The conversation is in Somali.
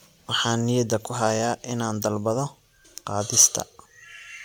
Waxaan niyadda ku hayaa inaan dalbado qaadista